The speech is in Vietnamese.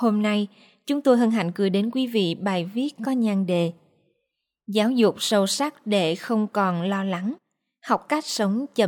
Hôm nay, chúng tôi hân hạnh gửi đến quý vị bài viết có nhan đề Giáo dục sâu sắc để không còn lo lắng, học cách sống chậm